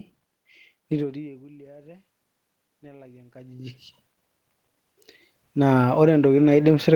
nitotie kulie aate nelakie nkajijik naa ore ntokitin naidim